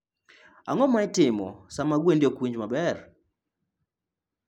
Ang'o ma itimo sama gwendi ok winj maber?